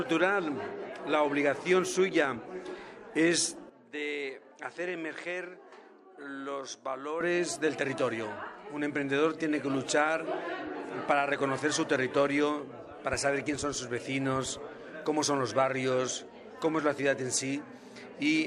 cultural, la obligación suya es de hacer emerger los valores del territorio. Un emprendedor tiene que luchar para reconocer su territorio, para saber quién son sus vecinos, cómo son los barrios, cómo es la ciudad en sí y